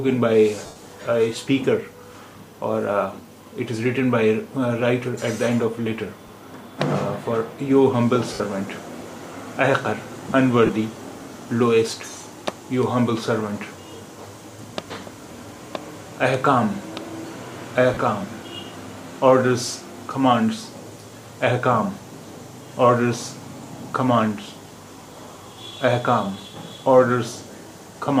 by a speaker or uh, it is written by a writer at the end of letter uh, for you humble servant, Ahqar, unworthy, lowest, You humble servant. Ahkam ahkam orders commands ahkam orders commands ahkam orders